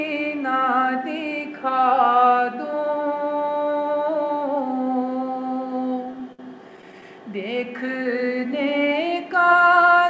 दिखा देखने